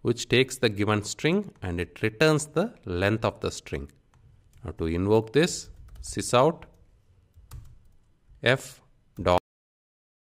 which takes the given string and it returns the length of the string. Now to invoke this sysout f dot